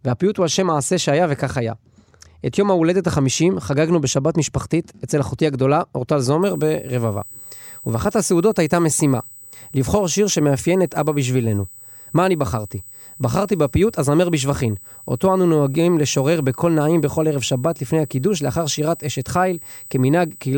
והפיוט הוא השם מעשה שהיה וכך היה. את יום ההולדת החמישים חגגנו בשבת משפחתית אצל אחותי הגדולה, אורטל זומר, ברבבה. ובאחת הסעודות הייתה משימה, לבחור שיר שמאפיין את אבא בשבילנו. מה אני בחרתי? בחרתי בפיוט הזמר בשבחין, אותו אנו נוהגים לשורר בקול נעים בכל ערב שבת לפני הקידוש, לאחר שירת אשת חיל, כמנהג קהילת